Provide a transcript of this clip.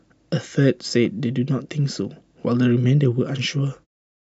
A third said they do not think so while the remainder were unsure